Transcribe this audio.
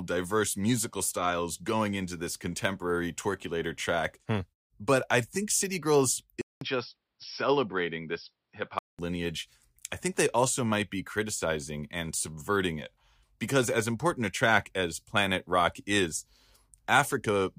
diverse musical styles going into this contemporary Twerkulator track. Hmm. But I think City Girls isn't just celebrating this hip hop lineage. I think they also might be criticizing and subverting it. Because as important a track as Planet Rock is, Afrika